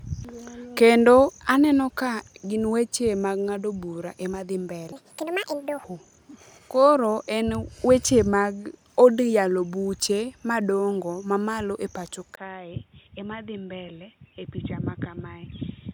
Kendo aneno ka gin weche mag ng'ado bura ema dhi mbele. Kendo ma en doho. Koro en weche mag od yalo buche madongo mamalo e pacho kae ema dhi mbele,e picha ma kamae.